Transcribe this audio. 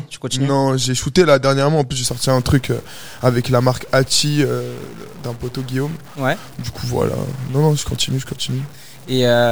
Tu continues Non, j'ai shooté là dernièrement. En plus, j'ai sorti un truc avec la marque Hachi d'un poteau Guillaume. Ouais. Du coup, voilà. Non, non, je continue, je continue. Et euh,